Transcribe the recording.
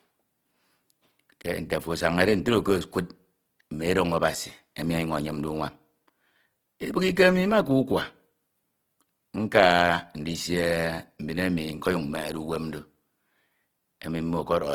ke nte ofo asañde ntro ke ekud mme rọñ Abasi emi enyuñ eyemde unwam. Ibighike mi maka ukwa, nka ndisie mbin emi nke nyun mmehede uwem do, emi mmo ọkọhọde